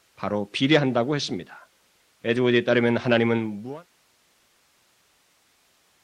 바로 비례한다고 했습니다. 에드워즈에 따르면 하나님은 무한한 사랑스러움과 무한한